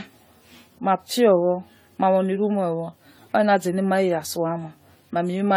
mafio wa wuni inumi yo oghena zele mai ya so'ana ma mire mi